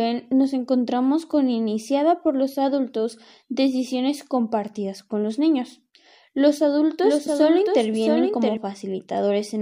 nivel nos encontramos con iniciada por los adultos decisiones compartidas con los niños. Los adultos solo intervienen como facilitadores en